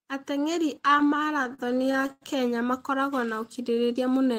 Ateng'eri a marathoni a Kenya makoragwo na ũkirĩrĩria mũnene